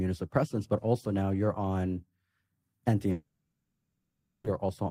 immunosuppressants, but also now you're on anti you're also